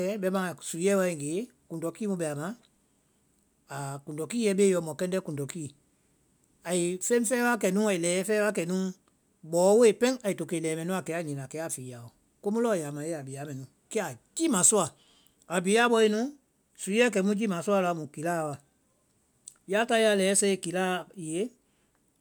kɛ, bɛma suɛ wai gee kuŋndɔkii mu bɛ a ma, a kuŋndɔkiiɛ bee yɔ mɔkɛndɛ kuŋndɔkii. Ái feŋ fɛɛ wa núu, ái lɛɛ fɛɛ wa kɛ núu, bɔɔ woe pɛŋ ai ke lɛɛ mɛ nuã kɛ a nyina kɛ a fii aɔ komu lɔɔ yaa ma i yaa bia aa mɛnu, kɛ a jima sɔa. Á bhii a bɔe nu, suɛɛ kɛmu jiima sɔa lɔ a mu keláa wa, ya tae ya lɛɛ sɛe keláa yɛ,